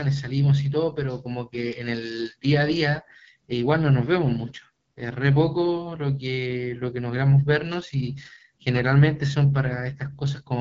salimos y todo, pero como que en el día a día eh, igual no nos vemos mucho. Es re poco lo que, lo que logramos vernos Generalmente son para estas cosas como